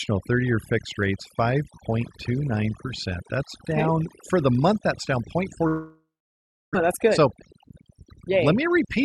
30 year fixed rates, 5.29%. That's down okay. for the month, that's down 0.43%. No, that's good. So Yay. let me repeat